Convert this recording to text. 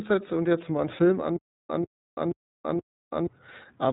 hinsetze und jetzt mal einen Film anmache